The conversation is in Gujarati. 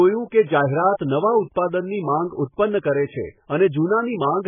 જોયું કે જાહેરાત નવા ઉત્પાદનની માંગ ઉત્પન્ન કરે છે અને જૂનાની માંગ